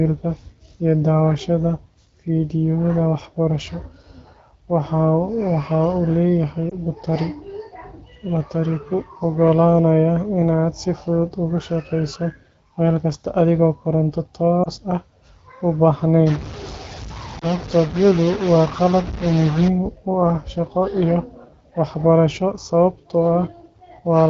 email-ka, iyo daawashada fiidiyowyada waxbarasho. Waxa uu leeyahay batari kuu oggolaanaya in aad si fudud ugu shaqeyso meel kasta adigoon koronto toos ah u baahnayn. Laptop-yadu waa qalab muhiim u ah shaqo iyo waxbarasho, sababtoo ah waa